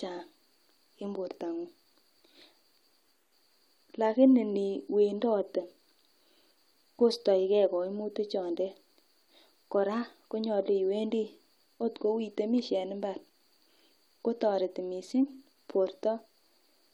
chechang en bortong'ung lakini niwendote kostoigee koimutik chondet kora konyolu iwendii ot kou itemisie en mbar kotoreti missing' borto